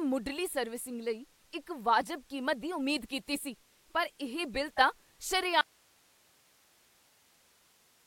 ਮੁੱਢਲੀ ਸਰਵਿਸਿੰਗ ਲਈ ਇੱਕ ਵਾਜਬ ਕੀਮਤ ਦੀ ਉਮੀਦ ਕੀਤੀ ਸੀ, ਪਰ ਇਹ ਬਿੱਲ ਤਾਂ ਸ਼ਰੇਆਮ